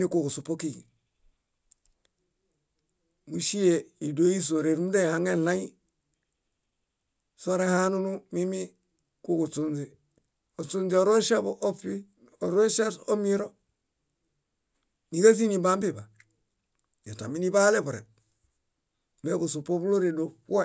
kuġusupo kíġi. Múŝie ídoisohumunda ihaŋeɭãĩ sorehanunu muimi kuġuśunźi. Ośunźi orueŝia oṗi, orueŝia omiro, níġazini bambiḃa, ñataminibahalebureb. Meḃusupo bulorédoṗue: